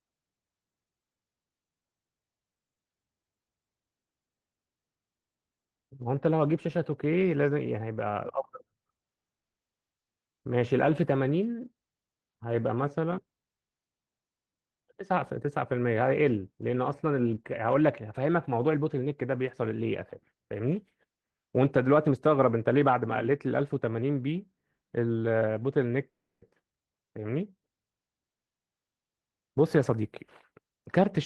ما هو انت لو هتجيب شاشه 2K لازم يعني هيبقى الأفضل. ماشي ال 1080 هيبقى مثلا 9 في- 9% هيقل لان اصلا ال... هقول لك هفهمك موضوع البوتل نيك ده بيحصل ليه اساسا فاهمني وانت دلوقتي مستغرب انت ليه بعد ما قلت ال 1080 بي البوتل نيك زاد فاهمني بص يا صديقي كارت